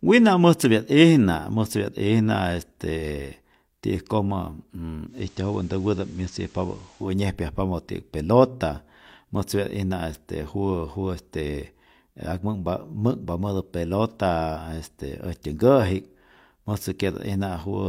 Wina' mäjtzäpya't'ijna, mäjtzäpya't'ijna este ti'yäjkojmä ijtyajupä ntäwäta'p mäjtzäyäjpapä juwä nyejpyajpamä ti'yäk pelota, mäjtzäpya't'ijna este juwä juwä este ak mä'kpa mä'kpamätä pelota este äjtyä nhkä'ji'k, mäjtzäkye'ta't'ijna juwä